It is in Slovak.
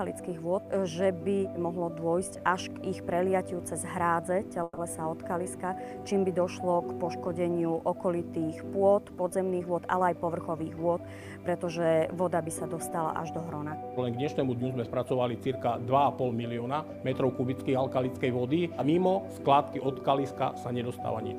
alkalických vôd, že by mohlo dôjsť až k ich preliatiu cez hrádze telesa od kaliska, čím by došlo k poškodeniu okolitých pôd, podzemných vôd, ale aj povrchových vôd, pretože voda by sa dostala až do hrona. Len k dnešnému dňu sme spracovali cirka 2,5 milióna metrov kubických alkalickej vody a mimo skladky od kaliska sa nedostáva nič.